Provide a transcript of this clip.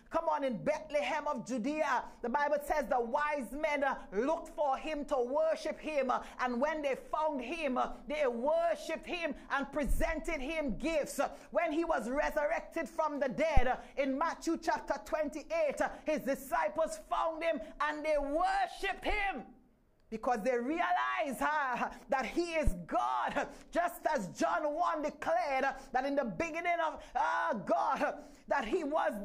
come on, in Bethlehem of Judea, the Bible says the wise men uh, looked for him to worship him. Uh, and when they found him, they worshiped him and presented him gifts. When he was resurrected from the dead, in Matthew chapter 28, his disciples found him and they worshiped him because they realize huh, that he is God. Just as John 1 declared that in the beginning of uh, God, that he was